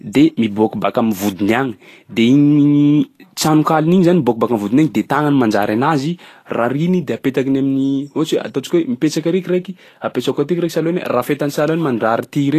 de miboaky baka am'vodiny agny. De igny igny tsanonkalany igny zany miboaky baka am'vodiny agny de tagnany manjary anazy, rariany i de apetakiny amin'ny ohatsy hoe ataontsika hoe mipetsaky ariky raiky, apetsako atiky raiky; sahalan'ny hoe rafetany sara ny mandrary tihy